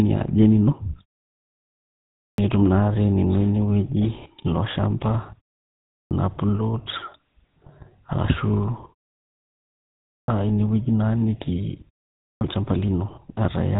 ajo enino netum naa ataa enino ine wueji ilo shamba, ina plot arashu inewueji naa netii olchamba lino etaa